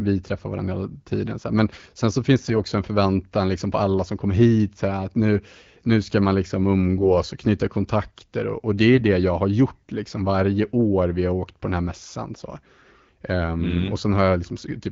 vi träffar varandra hela tiden. Så här. Men sen så finns det ju också en förväntan liksom, på alla som kommer hit, så här, att nu, nu ska man liksom umgås och knyta kontakter. Och, och, det är det jag har gjort liksom, varje år vi har åkt på den här mässan. Så. Um, mm. Och sen har jag liksom, typ